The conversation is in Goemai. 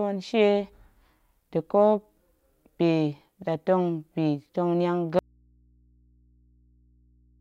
shion shie, nda̱ ƙo bi la tong bi tong niang gep